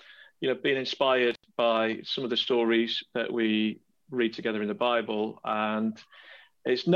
you know, being inspired by some of the stories that we read together in the Bible, and it's